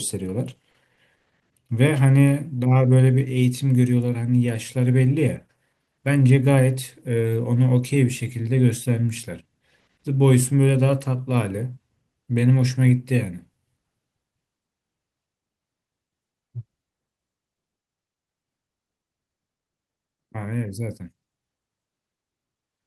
gösteriyorlar. Ve hani daha böyle bir eğitim görüyorlar hani yaşları belli ya. Bence gayet e, onu okey bir şekilde göstermişler. The Boys'un böyle daha tatlı hali benim hoşuma gitti yani. Ha, evet zaten.